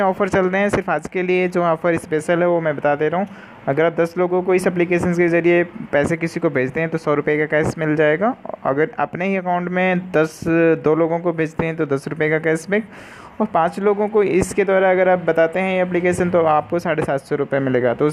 offer चल रहे हैं सिर्फ आज के लिए जो ऑफ़र स्पेशल है वो मैं बता दे रहा हूँ अगर आप दस लोगों को इस अप्लीकेशन के ज़रिए पैसे किसी को भेजते हैं तो सौ रुपये का कैश मिल जाएगा अगर अपने ही अकाउंट में दस दो लोगों को भेजते हैं तो दस रुपये का कैशबैक और पाँच लोगों को इसके द्वारा अगर आप बताते हैं ये अप्लीकेशन तो आपको साढ़े सात सौ रुपये मिलेगा तो